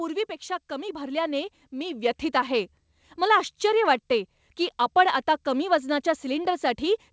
पूर्वीपेक्षा कमी भरल्याने मी व्यथित आहे. मला आश्चर्य वाटते की आपण आता कमी वजनाच्या सिलिंडरसाठी